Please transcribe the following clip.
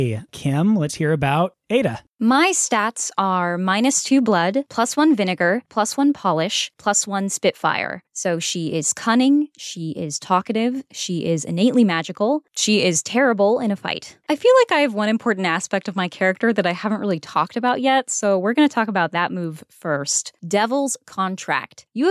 Kim, let's hear about Ada. My stats are minus two blood, plus one vinegar, plus one polish, plus one spitfire. So she is cunning, she is talkative, she is innately magical, she is terrible in a fight. I feel like I have one important aspect of my character that I haven't really talked about yet, so we're going to talk about that move first. Devil's Contract. You